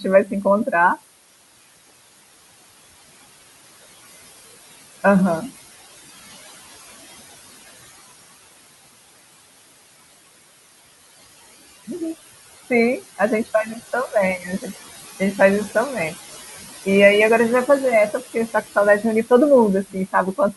vai se encontrar. Aham. Sim, a gente faz isso também. A gente, a gente faz isso também. E aí agora a gente vai fazer essa, porque a gente tá com saudade de reunir todo mundo, assim, sabe? O Quanto